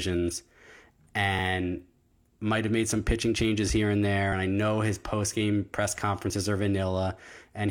decisions and might have made some pitching changes here and there. And I know his post game press conferences are vanilla and